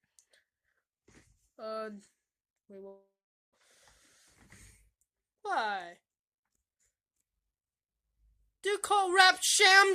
uh, wait, Why? do call rap shamsies.